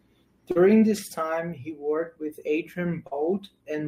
During this time he worked with Adrian Boult and